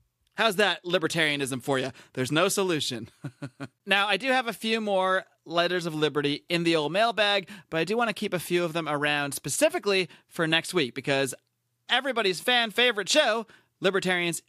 How's that libertarianism for you? There's no solution. now, I do have a few more letters of liberty in the old mailbag, but I do want to keep a few of them around specifically for next week because everybody's fan favorite show, Libertarians